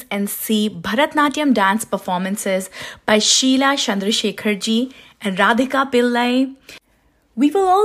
and see Bharatnatyam dance performances by Sheila Chandrasekhar ji and Radhika Pillai. We will